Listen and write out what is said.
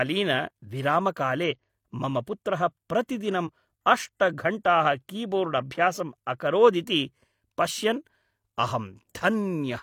विरामकाले मम पुत्रः प्रतिदिनं अष्ट घण्टाः कीबोर्ड् अभ्यासम् अकरोदिति पश्यन् अहं धन्यः।